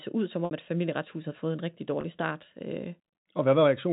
så ud som om, at familieretshuset havde fået en rigtig dårlig start. Øh. Og hvad var reaktionen